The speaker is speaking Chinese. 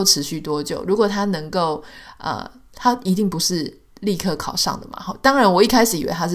持续多久？如果他能够，呃，他一定不是立刻考上的嘛。好，当然我一开始以为他是